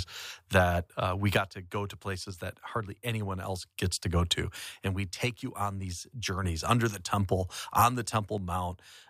that uh, we got to go to places that hardly anyone else gets to go to, and we take you on these journeys under the temple, on the Temple Mount.